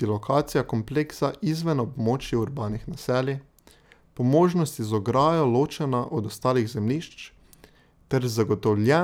lokacija kompleksa izven območij urbanih naselij, po možnosti z ograjo ločena od ostalih zemljišč ter z zagotovljeno